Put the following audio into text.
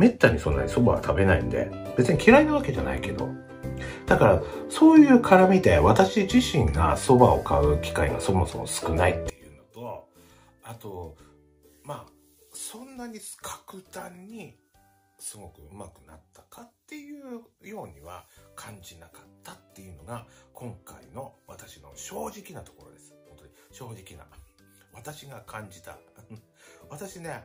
めったにそんなにそばは食べないんで別に嫌いなわけじゃないけどだからそういう絡みで私自身がそばを買う機会がそもそも少ないっていうのとあとまあそんなに格段にすごく上手くなったかっていうようには感じなかったっていうのが今回の私の正直なところです。本当に正直な。私が感じた。私ね、